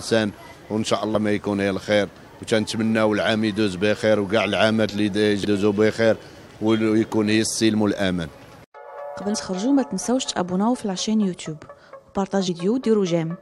الحسن وان شاء الله ما يكون غير الخير وتنتمناو العام يدوز بخير وكاع العامات اللي يدوزوا بخير ويكون هي السلم والامان قبل تخرجوا ما تنساوش تابوناو في لاشين يوتيوب وبارطاجيو الفيديو وديروا جيم